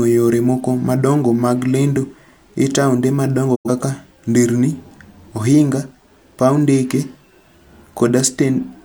yore moko madongo mag lendo e taonde madongo kaka nderni, ohinga, paw ndege, koda